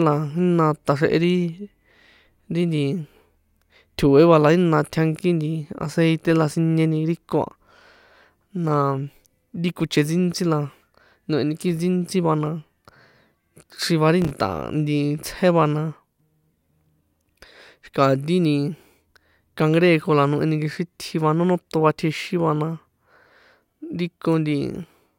la jína taxrehe ri ri nti tjo̱e va la jína tjianki nti aceite la sinieni ri ko a, na ri koche ntsíntsí na noheni kixin ntsíntsí va na xri va ri nta̱, nti tsé va na xika ri nti cangrejo la noheni nkexrí tji va no noton va tjixin va na ri ko nti.